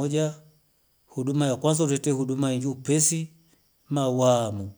moja uhudumu ya kwanza utaletea uduma ya au pesi mawamu.